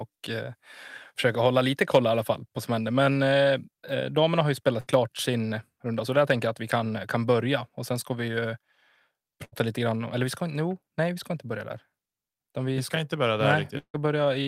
och eh, försöker hålla lite koll i alla fall på vad som händer. Men eh, eh damerna har ju spelat klart sin runda, så där tänker jag att vi kan, kan börja. Och sen ska vi ju prata lite grann Eller vi ska, inte. no, nej, vi ska inte börja där. Vi, vi, ska inte börja där nej, riktigt. börja